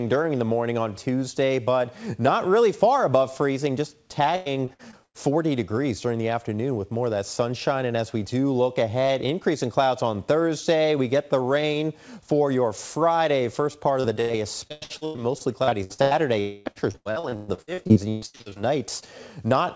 during the morning on Tuesday, but not really far above freezing, just tagging 40 degrees during the afternoon with more of that sunshine. And as we do look ahead, increase in clouds on Thursday. We get the rain for your Friday, first part of the day, especially mostly cloudy Saturday. Temperatures well into the 50s, and you can see those nights not